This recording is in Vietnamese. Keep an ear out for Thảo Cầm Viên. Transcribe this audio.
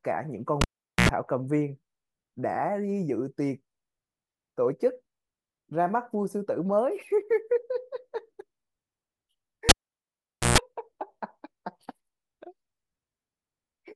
cả những con thảo cầm viên đã đi dự tiệc tổ chức ra mắt vua sư tử mới